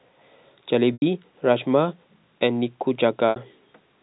Jalebi Rajma and Nikujaga